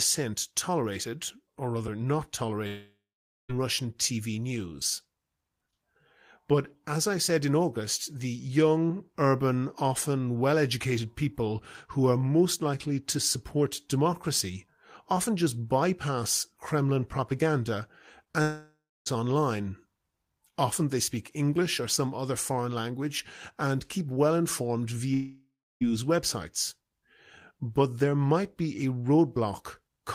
dissent tolerated, or rather not tolerated, in Russian TV news. But as I said in August, the young, urban, often well educated people who are most likely to support democracy often just bypass Kremlin propaganda and online. Often they speak English or some other foreign language and keep well informed via news websites. But there might be a roadblock